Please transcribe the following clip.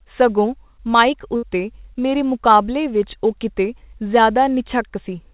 ਸਗੋਂ ਮਾਈਕ ਉਤੇ ਮੇਰੇ ਮੁਕਾਬਲੇ ਵਿਚ ਉਹ ਕੀਤੇ ਜ਼ਿਆਦਾ ਨਿਝੱਕ ਸੀ.